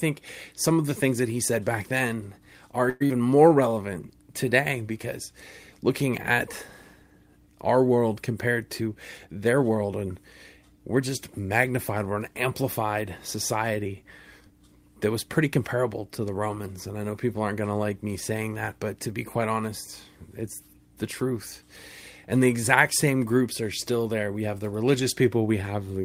think some of the things that he said back then are even more relevant today because looking at our world compared to their world and we're just magnified we're an amplified society that was pretty comparable to the Romans. And I know people aren't going to like me saying that, but to be quite honest, it's the truth. And the exact same groups are still there. We have the religious people, we have